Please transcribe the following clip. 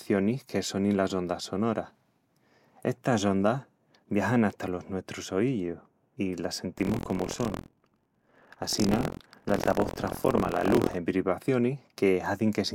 brivacionis que sonin las ondas sonoras. Estas ondas viajan hata los nuestrus oíyíus i las sentimus comu son. Assina, l'altavós trasforma la lus en brivacionis que hazin que